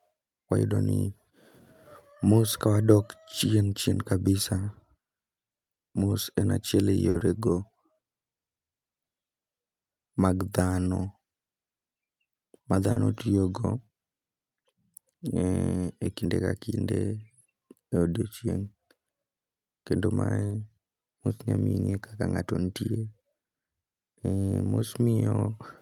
wayudo ni mos ka wadok chien chien kabisa, mos en achiel e yore go mag dhano. Ma dhano tiyo go e, e kinde ka kinde e odiochieng'. Kendo mae ok nyamiye kaka ng'ato nitie, e mos miyo